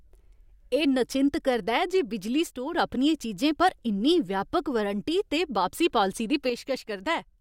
एह् नचिंत करदा ऐ जे बिजली स्टोर अपनियें चीजें पर इन्नी व्यापक वारंटी ते बापसी पालसी दी पेशकश करदा ऐ।